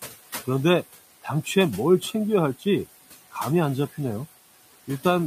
그런데 당초에 뭘 챙겨야 할지 감이 안 잡히네요. 일단